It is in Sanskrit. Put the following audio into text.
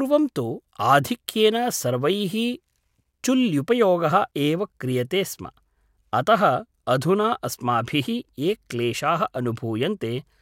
पूर्वं तु आधिक्येन सर्वैः चुल्ल्युपयोगः एव क्रियते स्म अतः अधुना अस्माभिः ये क्लेशाः अनुभूयन्ते